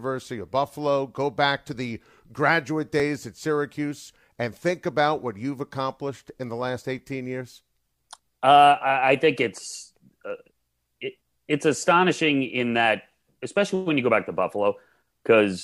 University of Buffalo, go back to the graduate days at Syracuse, and think about what you've accomplished in the last 18 years? Uh, I think it's it's astonishing in that, especially when you go back to Buffalo, because